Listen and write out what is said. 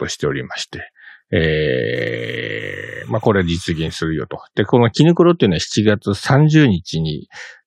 としておりまして。ええー、まあ、これ実現するよと。で、このキヌクロっていうのは7月30日に、